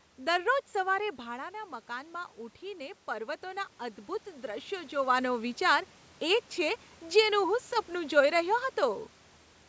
દરરોજ સવારે ભાડાના મકાનમાં ઉઠીને પર્વતોના અદભૂત દ્રશ્યો જોવાનો વિચાર એ જ છે જેનું હું સપનું જોઈ રહ્યો હતો.